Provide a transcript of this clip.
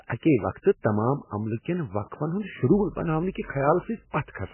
اکی وقتہٕ تمام عملہ کٮ۪ن وقفن ہنٛد شیڈول بناونہٕ کہ خیال سۭتۍ پتھ كھسان